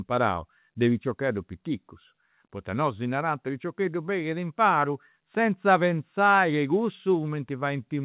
imparau de piciocheddus piticus, poita nosu si narant, piciocheddu beni chi t'imparu, senza penzai a cussu cumenti faint